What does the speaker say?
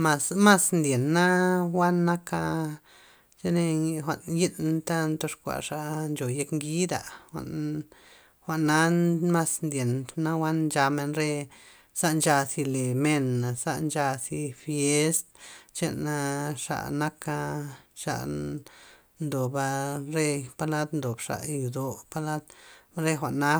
mas maz' ndyena jwa'n nak chole jwa'n yi'n ta ndoxkuaxa ncho yek ngida jwa'n jwa'na mas ndyena jwa'n ncha men re za ncha zi le mena, za ncha zi fiest chan xa nak chan ndoba re polan ndobxa yo'do polad ndobxa re jwa'na